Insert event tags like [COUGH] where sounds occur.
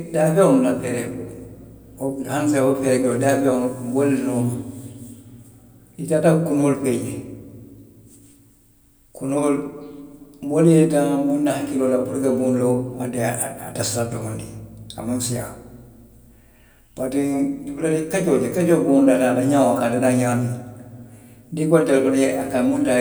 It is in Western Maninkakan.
Daafeŋolu la feere hani saayiŋ wo feeree kiliŋ loŋ. daafeŋolu. nbe wolu le nooma. niŋ i taata kunoolu fee jee. Kunoolu, moolu ye daŋ hakkiloo le puru ka buŋolu loo, hani saayiŋ a dasata le domondiŋ, a maŋ siiyaa. [UNINTELLIGIBLE] kaccoo, kaccoo la buŋ dada, ňeŋo a ka a dadaa ňaamiŋ. deefuwaa ntelu fee a ka munta,